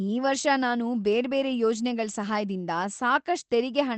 ಈ ವರ್ಷ ನಾನು ಬೇರ್ಬೇರೆ ಯೋಜ್ನೆಗಳ್ ಸಹಾಯದಿಂದ ಸಾಕಷ್ಟ್ ತೆರಿಗೆ